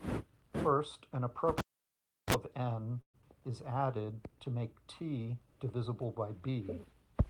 First an appropriate of "N" is added to make "T" divisible by "B".